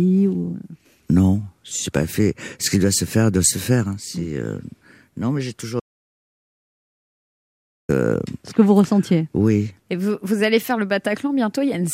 oui ou... Non, c'est pas fait. Ce qui doit se faire, doit se faire. Hein, c'est. Euh, non, mais j'ai toujours. Euh, Ce que vous ressentiez. Oui. Et vous, allez faire le Bataclan bientôt. Il y a une